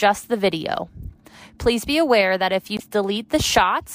just the video. Please be aware that if you delete the shots,